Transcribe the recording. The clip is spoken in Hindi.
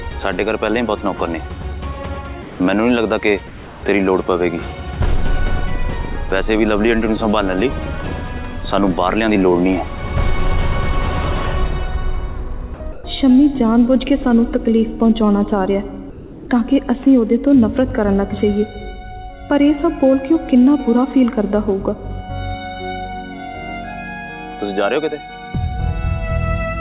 साढ़े घर पहले ही बहुत नौकर ने मैनू नहीं लगता कि तेरी लड़ पवेगी वैसे भी लवली आंटी संभालने ली सू बार लड़ नहीं है शमी जान बुझ के सू तकलीफ पहुँचा चाह रहा है ताकि असी तो नफरत कर लग जाइए पर यह सब बोल के कि बुरा फील करता होगा जा रहे हो कि